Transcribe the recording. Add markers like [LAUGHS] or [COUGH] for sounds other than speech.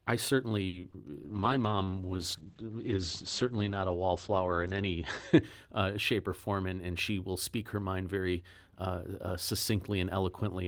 I certainly, my mom was is certainly not a wallflower in any [LAUGHS] uh, shape or form, and, and she will speak her mind very uh, uh, succinctly and eloquently